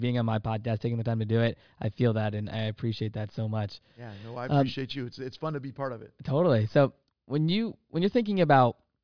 Being on my podcast, taking the time to do it, I feel that, and I appreciate that so much. Yeah, no, I um, appreciate um, you. It's it's fun to be part of it. Totally. So when you when you're thinking about